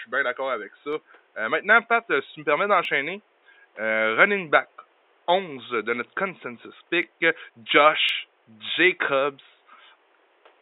suis bien d'accord avec ça. maintenant, Pat, si tu me permets d'enchaîner, running back 11 de notre consensus pick, Josh Jacobs